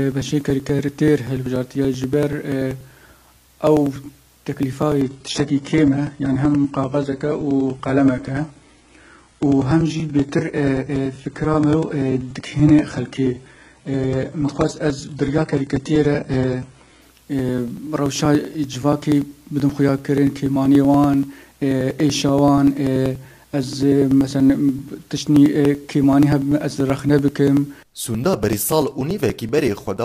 بەشەی کەریکەرتێر هەلبژارتیە ژبەر ئەو تەکلیفاوی تشتێکی کێمە یان هەم قاغەزەکە و قەلەمەکە و هەمژی بێتر فکرامە و دکهێنێ خەلکێ. منخواست ئەس دریا کەریکەتێرە روشا جواکی بدم خویا کرین که مانیوان ایشاوان از مثلا تشنی کیمانی هم از رخنه بکم سوندا بری سال اونی وکی بری خدا